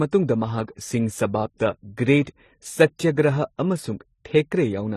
ꯃꯇꯨꯡꯗ ꯃꯍꯥꯛ ꯁꯤꯡ ꯁꯕꯥꯕ ꯗ ꯒ꯭ꯔꯦꯠ ꯁꯇ꯭ꯌꯒ꯭ꯔꯍꯥ ꯑꯃꯁꯨꯡ ꯊꯦꯀ꯭ꯔꯦ ꯌꯥꯎꯅ